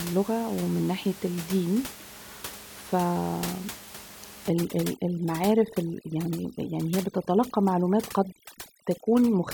اللغة ومن ناحية الدين ف المعارف يعني يعني هي بتتلقى معلومات قد تكون